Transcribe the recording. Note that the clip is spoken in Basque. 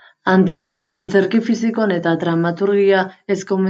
Antzerki fisikoan eta dramaturgia